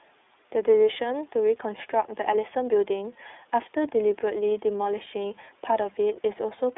the decision to reconstruct the Ellison building after deliberately demolishing part of IT is also